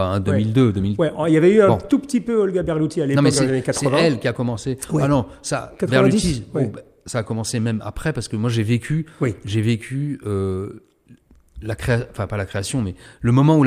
quoi, 2002, hein, il y avait eu un tout petit peu Olga Berluti à l'époque, dans les années 80. C'est elle qui a commencé. Ah non, ça, Berluti, oh, bah, ça a commencé même après, parce que moi j'ai vécu, j'ai vécu euh, la créa... enfin pas la création, mais le moment où